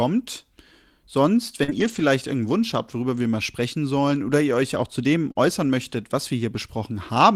kommt. Sonst, wenn ihr vielleicht irgendeinen Wunsch habt, worüber wir mal sprechen sollen, oder ihr euch auch zu dem äußern möchtet, was wir hier besprochen